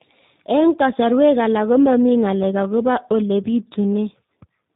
Eng' kasarwek alak ko mami ng'alek akopo ole pitunee